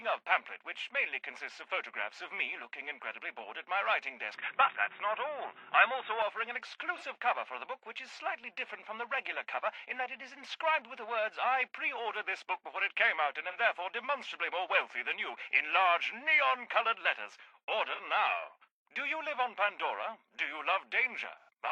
of pamphlet, which mainly consists of photographs of me looking incredibly bored at my writing desk. But that's not all. I'm also offering an exclusive cover for the book, which is slightly different from the regular cover in that it is inscribed with the words, I pre ordered this book before it came out and am therefore demonstrably more wealthy than you, in large neon colored letters. Order now. Do you live on Pandora? Do you love danger? Are